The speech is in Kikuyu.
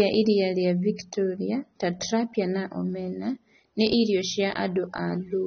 cĩa iria rĩa Victoria, ta tilapia na omena, nĩ irio cia andũ a Luo.